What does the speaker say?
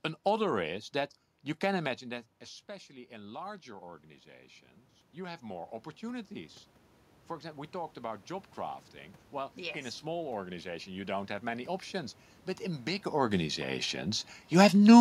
Another is that you can imagine that, especially in larger organizations, you have more opportunities. For example, we talked about job crafting. Well, yes. in a small organization, you don't have many options. But in big organizations, you have